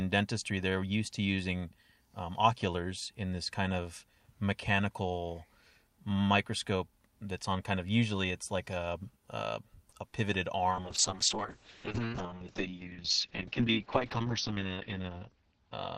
in dentistry, they're used to using um, oculars in this kind of mechanical microscope that's on kind of usually it's like a, a, a pivoted arm of some sort mm-hmm. um, that they use and can be quite cumbersome in a, in a uh,